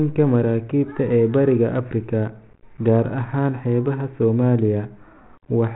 maraakiibta ee Bariga Afrika, gaar ahaan xeebaha Soomaaliya, waxay